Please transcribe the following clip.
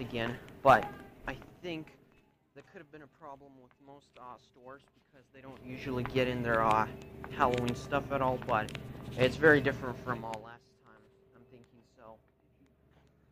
again, but I think that could have been a problem with most uh, stores because they don't usually get in their uh, Halloween stuff at all, but it's very different from uh, last time, I'm thinking so.